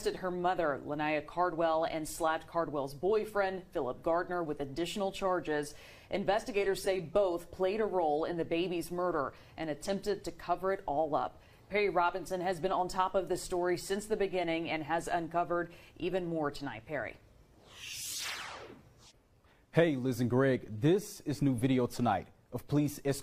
her mother, Lanaya Cardwell, and slapped Cardwell's boyfriend, Phillip Gardner, with additional charges. Investigators say both played a role in the baby's murder and attempted to cover it all up. Perry Robinson has been on top of this story since the beginning and has uncovered even more tonight. Perry. Hey, Liz and Greg, this is new video tonight of police